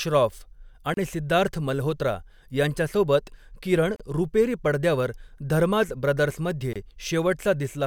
श्रॉफ आणि सिद्धार्थ मल्होत्रा यांच्यासोबत किरण रुपेरी पडद्यावर धर्माज ब्रदर्समध्ये शेवटचा दिसला